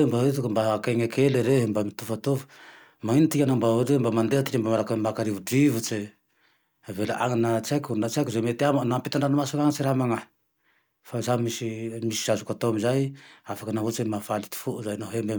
hoe tokony mba haka aina kely rehe mba mitofatofa, manino tikany naho mba ohatsy mba mandeha tikany mba miaraky maka rivodrivotse, avy eo avelany agne na tsy haiko, na tsy haiko ze mety amao na ampitan-dranomasina agne tsy raha manahy, fa zaho misy, misy azoko atao amezay afaky ohatse hoe mahafaly ty foo na hoe